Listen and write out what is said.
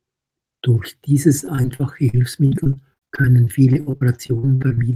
Durch dieses einfache Hilfsmittel können viele Operationen vermieden